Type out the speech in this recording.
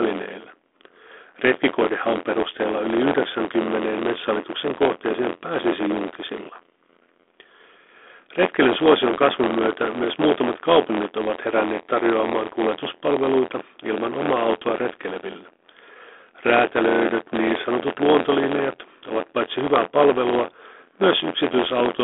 välineillä. Retkikohdehaun perusteella yli 90 metsähallituksen kohteeseen pääsisi julkisilla. Retkelyn suosion kasvun myötä myös muutamat kaupungit ovat heränneet tarjoamaan kuljetuspalveluita ilman omaa autoa retkeleville. Räätälöidöt, niin sanotut luontolinjat, ovat paitsi hyvää palvelua, myös yksityisautoilua